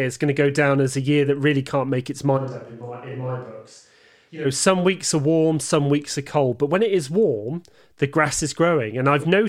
is going to go down as a year that really can't make its mind up in my in my books. You know, some weeks are warm, some weeks are cold, but when it is warm, the grass is growing, and I've